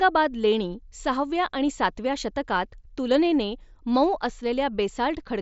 औरंगाबाद लेणी सहाव्या आणि सातव्या शतकात तुलनेने मऊ असलेल्या बेसाल्ट